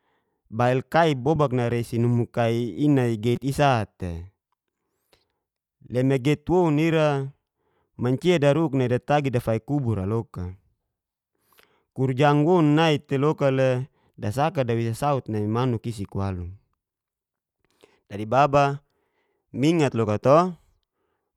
baik kai bobak naresi numu kai inai gait isate, le ma gait woun ira mancia daruk datagi dafaik kubura loka kurjang woun niteloka le dasaka dawei sasaut manuk isik walu, dadi baba mingat lok to